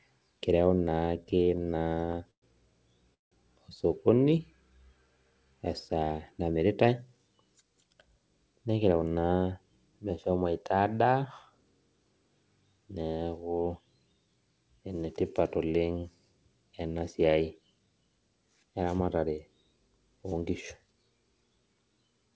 kireu naake naa osokoni esaa namiritai, nikireu naa meshomoita adaa, neeku enetipat oleng enasiai eramatare onkishu.